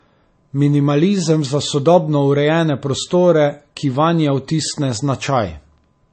Minimalizem za sodobno urejene prostore, ki vanje vtisne značaj.